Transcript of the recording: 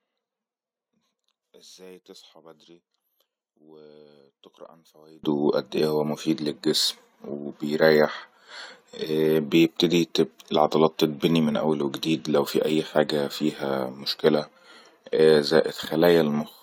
ازي تصحي بدري و تقرأ عن فوايده و أد ايه هو مفيد للجسم و يريح تبتدي العضلات تتبني من أول وجديد لو في أي حاجه فيها مشكلة زائد خلايا